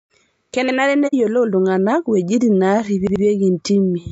Kenare neyiolou ltung'ana wuejitin naarripieki ntimi